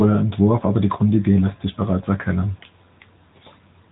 früher Entwurf, aber die Grundidee lässt sich bereits erkennen.